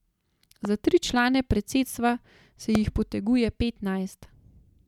Za tri člane predsedstva se jih poteguje petnajst.